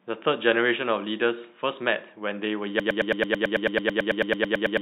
the third generation of leaders first met when they were young